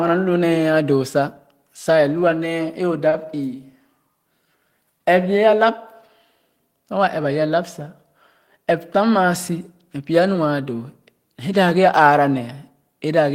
muɛ naa lu lo nee aa doo sa sa e lu a nee e o dap ii ɛp tam a si pya nu as doo e ̄ dap ghe aara neech e dap